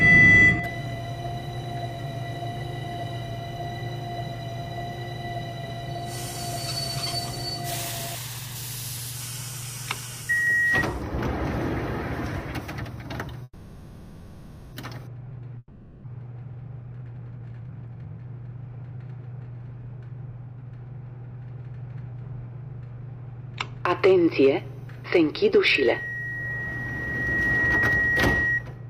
Atenție! Se închid ușile.